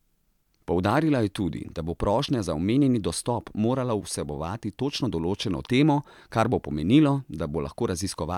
Poudarila je tudi, da bo prošnja za omenjeni dostop morala vsebovati točno določeno temo, kar bo pomenilo, da bo lahko raziskovalec